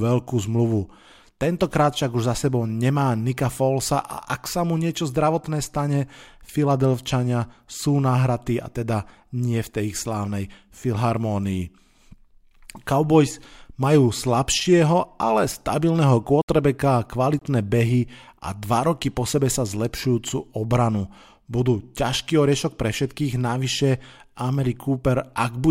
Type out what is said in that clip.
veľkú zmluvu. Tentokrát však už za sebou nemá Nika Folsa a ak sa mu niečo zdravotné stane, Filadelfčania sú nahratí a teda nie v tej ich slávnej filharmónii. Cowboys majú slabšieho, ale stabilného quarterbacka, kvalitné behy a dva roky po sebe sa zlepšujúcu obranu budú ťažký orešok pre všetkých, navyše Amery Cooper, ak bude